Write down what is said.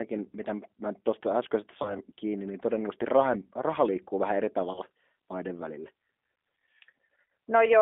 ainakin mitä mä tuosta äskeisestä sain kiinni, niin todennäköisesti raha, raha liikkuu vähän eri tavalla maiden välillä. No